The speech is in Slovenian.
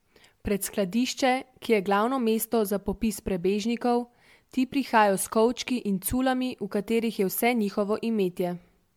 Pred skladišče, ki je glavno mesto za popis prebežnikov, ti prihajajo s kovčki in culami, v katerih je vse njihovo imetje.